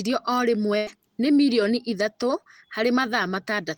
oro rĩmwe nĩ milioni ithathatũ harĩ mathaa matandatũ